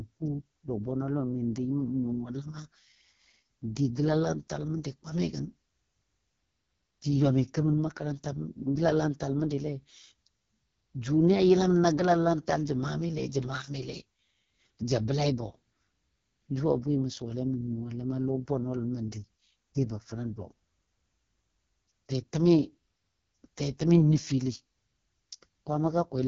ko a lɔ bwenɔlən məndi n nyuwa ləma, n dɨ gəlanlatal məndi kwaami gən jə ywami kemən gəlalantal məndile. Jʊnɨ a yəlam na gəlanlantal jə ma mile jə man mile ja bəlaibo jʊ a bwɨ mə suwale mən nyuwa ləma lɔbwenɔlən məndi kebo fou nən dɔm. tɛtɛmi tɛtɛmi nəfili kwaama a kwel